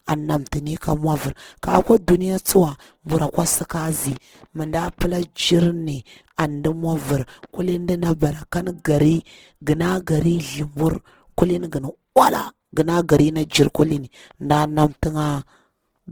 an namtani ka mwavir, ka akwa duniya, tsuwa nbura kwa sikasi, ma da pala jir kurni an nda pala nda mwavir kulini ndana bara kada garini ga na gari thlibur gan ula, gana jiri kulini